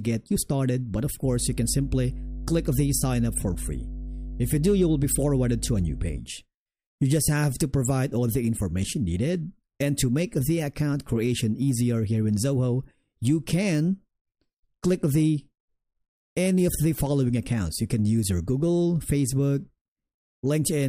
get you started, but of course, you can simply click the sign up for free. If you do, you will be forwarded to a new page. You just have to provide all the information needed, and to make the account creation easier here in Zoho, you can click the any of the following accounts. You can use your Google, Facebook, LinkedIn,